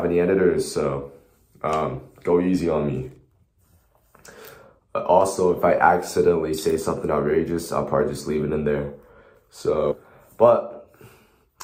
any editors, so um, go easy on me. Also, if I accidentally say something outrageous, I'll probably just leave it in there. So But,